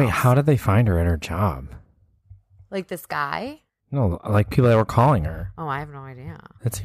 else. how did they find her in her job? Like this guy? No, like people that were calling her. Oh, I have no idea. That